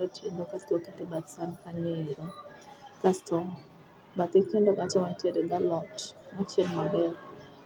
tindo kaito waketo e bath san kanyoero. Asto bathe kacha wantie gi alot mochiel maber.